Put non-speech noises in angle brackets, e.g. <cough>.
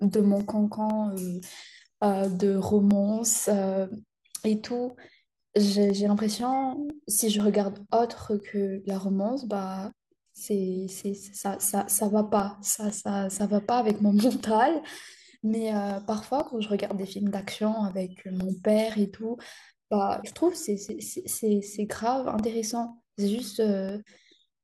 de mon cancan euh, euh, de romance euh, et tout. J'ai j'ai l'impression si je regarde autre que la romance, bah c'est c'est ça ça ça va pas, ça ça ça va pas avec mon <laughs> mental. Mais euh, parfois quand je regarde des films d'action avec mon père et tout, bah je trouve c'est c'est c'est c'est- c'est grave intéressant. C'est juste euh,